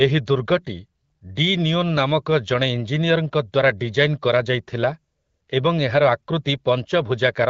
ଏହି ଦୁର୍ଗଟି De Neon ନାମକ ଜଣେ ଇଞ୍ଜିନିୟର୍‌ଙ୍କ ଦ୍ୱାରା ଡିଜାଇନ୍‌‌ କରାଯାଇଥିଲା ଏବଂ ଏହାର ଆକୃତି ପଞ୍ଚଭୁଜାକାର